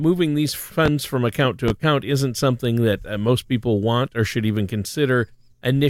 moving these funds from account to account isn't something that uh, most people want or should even consider